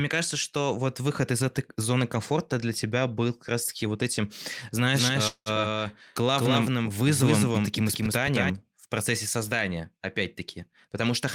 мне кажется, что вот выход из этой зоны комфорта для тебя был как раз-таки вот этим, знаешь, э, главным вызовом и таким испытанием в процессе создания, опять-таки. Потому что,